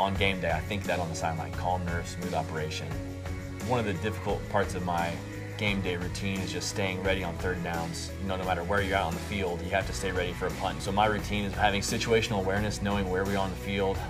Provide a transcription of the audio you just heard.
on game day, I think that on the sideline, calm nerves, smooth operation. One of the difficult parts of my game day routine is just staying ready on third downs. You know, no matter where you're at on the field, you have to stay ready for a punt. So my routine is having situational awareness, knowing where we are on the field,